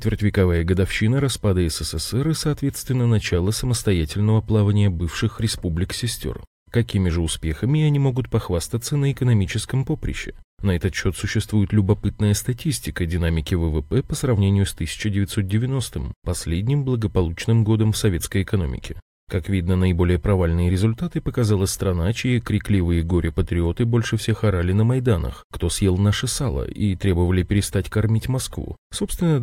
четвертьвековая годовщина распада СССР и, соответственно, начало самостоятельного плавания бывших республик-сестер. Какими же успехами они могут похвастаться на экономическом поприще? На этот счет существует любопытная статистика динамики ВВП по сравнению с 1990-м, последним благополучным годом в советской экономике. Как видно, наиболее провальные результаты показала страна, чьи крикливые горе-патриоты больше всех орали на Майданах, кто съел наше сало и требовали перестать кормить Москву. Собственно,